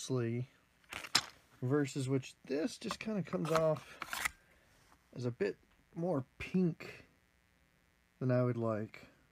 versus which this just kind of comes off as a bit more pink than I would like.